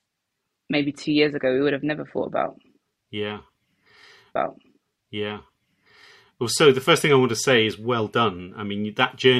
maybe two years ago we would have never thought about. Yeah. Well, so the first thing I want to say is well done. I mean, that journey